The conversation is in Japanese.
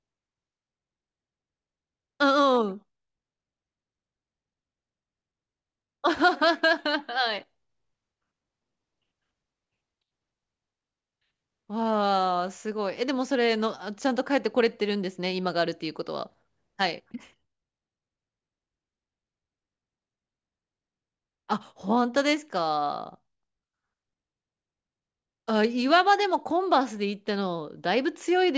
うん、うん。はい。わあ、すごい。え、でもそれの、あちゃんと帰ってこれてるんですね。今があるっていうことは。はい。あ、本当ですか。あ、岩場でもコンバースで行ったの、だいぶ強いで